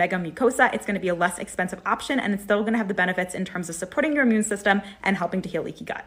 Mega Mucosa. It's going to be a less expensive option, and it's still going to have the benefits in terms of supporting your immune system and helping to heal leaky gut.